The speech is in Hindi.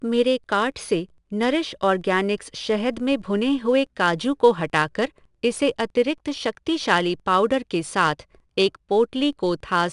मेरे कार्ट से नरिश ऑर्गैनिक्स शहद में भुने हुए काजू को हटाकर इसे अतिरिक्त शक्तिशाली पाउडर के साथ एक पोटली कोथाज़